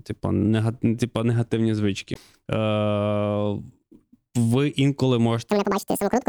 типу, нега, типу негативні звички. Е, Ви інколи можете мене побачити самокруткою.